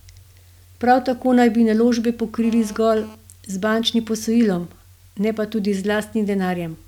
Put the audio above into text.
Prav tako naj bi naložbe pokrili zgolj z bančnim posojilom, ne pa tudi z lastnim denarjem.